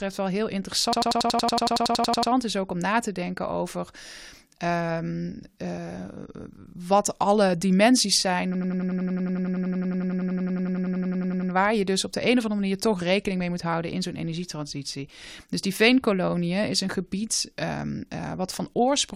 betreft wel heel interessant is ook om na te denken over Ehm, eh, wat alle dimensies zijn waar je dus op de een of andere manier toch rekening mee moet houden in zo'n energietransitie. Dus die veenkolonie is een gebied ehm, eh, wat van oorsprong